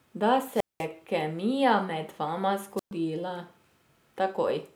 Da kemija med vama zgodila takoj.